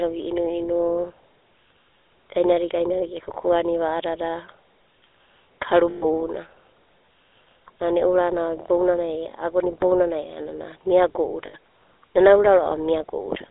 do vi inuinu, gainadi gainadi ge kukuaniva a'adada, karubouna. Nana e'u nana ibounanai a'ana miago'uda. Nana aura ro'ava mia go'uda.